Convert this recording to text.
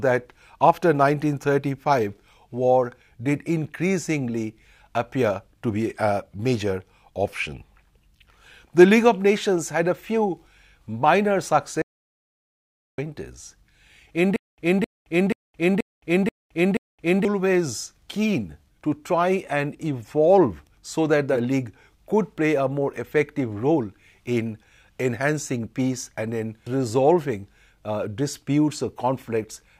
that after 1935, war did increasingly appear to be a major option. The League of Nations had a few minor successes 1920s. Indeed, always keen to try and evolve so that the League could play a more effective role in enhancing peace and in resolving uh, disputes or conflicts